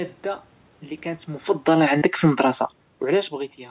المادة اللي كانت مفضلة عندك في المدرسة وعلاش بغيتيها؟